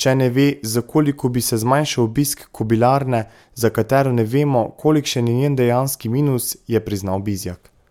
ne ve, za koliko bi se zmanjšal obisk kobilarne, za katero ne vemo, kolikšen je njen dejanski minus, je priznal Bizjak.